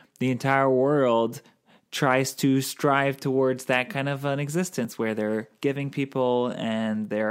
the entire world tries to strive towards that kind of an existence where they're giving people and they're